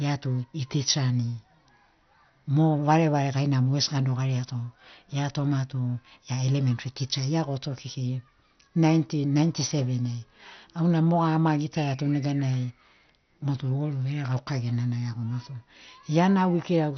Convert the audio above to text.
gia tu e tichani mo varevare gaina mogesina adogariato gia toma tu gia elementri ticha eagoto kekei 1997 ai auna moga amagitaiato neganai motu mo veregauka genana eagomato giana au ekiraguto